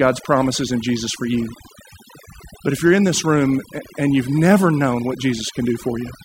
God's promises in Jesus for you. But if you're in this room and you've never known what Jesus can do for you,